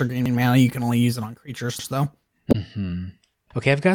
green mana. You can only use it on creatures, though. Mm-hmm. Okay, I've got